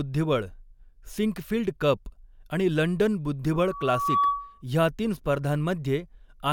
बुद्धिबळ, Sinquefield cup आणि London बुद्धिबळ क्लासिक ह्या तीन स्पर्धांमध्ये